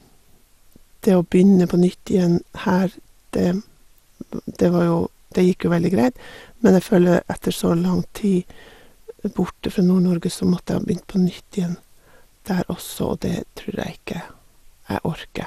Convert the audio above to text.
Det å begynne på nytt igjen her, det det var jo det gikk jo veldig greit Men jeg føler etter så lang tid borte fra Nord-Norge så måtte jeg ha begynt på nytt igjen der også, og det tror jeg ikke jeg orker.